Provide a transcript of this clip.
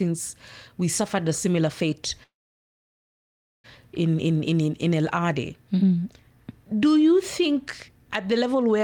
since we suffered a similar fate in in in in, in El Adde. Mm-hmm. Do you think at the level where